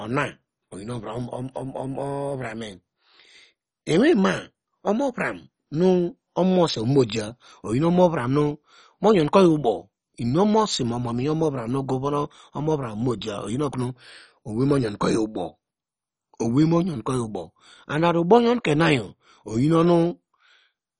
una oyin oh ovrame omomosi oyamu ju oyinu omo uvam nu moyon ke oyi baw inum nu omomosi omon miwin omovram nu ogovamu ja oyiokono moyon ke oyi, bow and that obow yonke na yo oyi onu